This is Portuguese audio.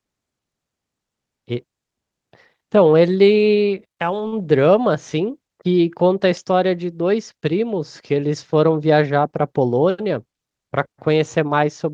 E- Então, ele é um drama, assim, que conta a história de dois primos que eles foram viajar para a Polônia para conhecer mais sobre